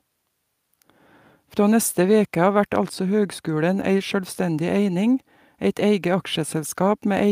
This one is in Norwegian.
Frå neste veke av vert altså høgskulen ei sjølvstendig eining , eit eige aksjeselskap med